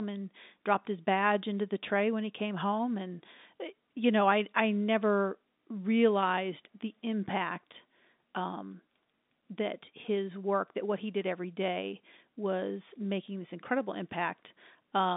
and dropped his badge into the tray when he came home. And, eh, you know, I, I never realized the impact um, that his work, that what he did every day was making this incredible impact